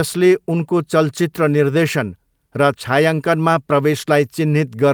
यसले उनको चलचित्र निर्देशन र छायाङ्कनमा प्रवेशलाई चिह्नित